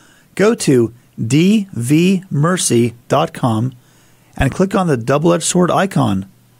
go to dvmercy.com and click on the double edged sword icon.